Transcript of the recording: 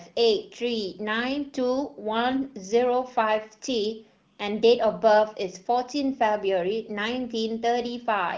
eight three nine two one zero five T and date of birth is fourteen February nineteen thirty five